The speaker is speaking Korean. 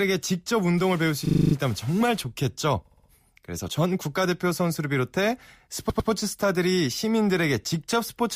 직접 운동을 배울 수 있다면 정말 좋겠죠. 그래서 전 국가대표 선수를 비롯해 스포츠 스타들이 시민들에게 직접 스포츠를